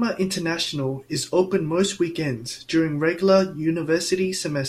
International is open most weekends during regular university